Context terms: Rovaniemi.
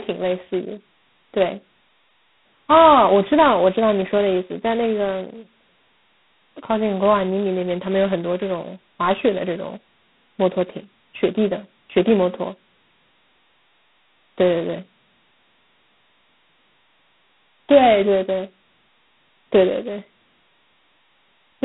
艇，类似于。对，哦，我知道，我知道你说的意思，在那个靠近罗瓦尼米那边，他们有很多这种滑雪的这种摩托艇，雪地的雪地摩托。对对对对对对对对